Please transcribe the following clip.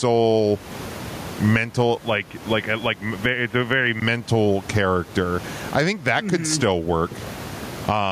soul mental like like uh, like it's a very mental character i think that could mm-hmm. still work